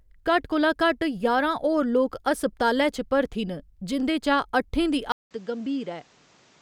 घट्ट कोला घट्ट ञारां होर लोक अस्पतालै च भर्थी न, जिं'दे चा अट्ठें दी हालत गंभीर ऐ।